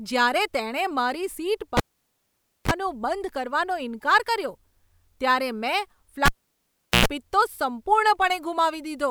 જ્યારે તેણે મારી સીટ મારવાનું બંધ કરવાનો ઈન્કાર કર્યો ત્યારે મેં પિત્તો સંપૂર્ણપણે ગુમાવી દીધો